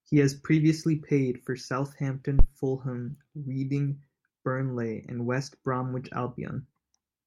He has previously played for Southampton, Fulham, Reading, Burnley and West Bromwich Albion.